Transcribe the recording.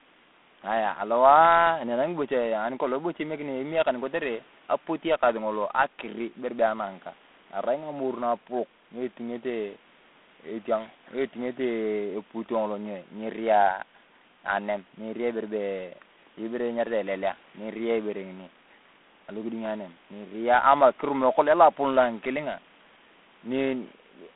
Aya alowae ani enang’i bocha kolong bocha imeeakaan kotere apuut ekas ng’olo akirii ibere bee anakaa arai ng’amor napolok na eting’ete eting’a na eting’ete eting’a na eting'ete eeh epute ng’olo nyirai anem, nyirai ibere bee enyaritae elelea, nyirai ibere ng'ini. Alokiding anam nyirai kirum ekolia lo ang’ikiling’a, nye